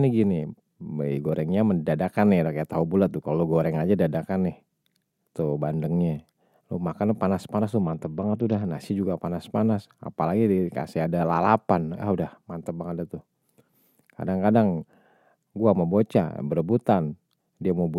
nih gini, gorengnya mendadakan nih, udah kayak tahu bulat. Kalau lo goreng aja, dadakan nih. Tuh, bendengnya. Lo makan panas-panas, mantap banget tuh dah. Nasi juga panas-panas. Apalagi dikasih ada lalapan. Ah udah, mantap banget deh tuh. Kadang-kadang, gue sama bocah, berebutan. Dia mau